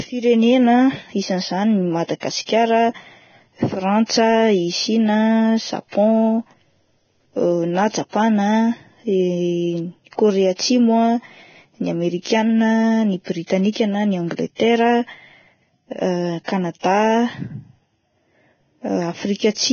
firenena isan'izany Madagasikara, Frantsa, i Sina, Japon na Japana Korea Atsimo ah, ny Amerikana ,ny Britanika na ny Angletera ah, Kanada Afrika